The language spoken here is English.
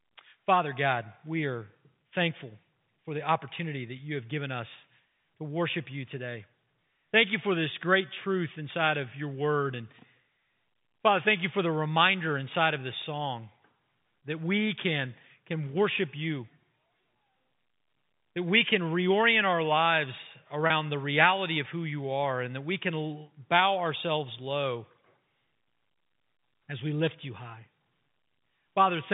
Father God, we are thankful for the opportunity that you have given us to worship you today. Thank you for this great truth inside of your word. And Father, thank you for the reminder inside of this song that we can, can worship you, that we can reorient our lives around the reality of who you are, and that we can bow ourselves low as we lift you high. Father,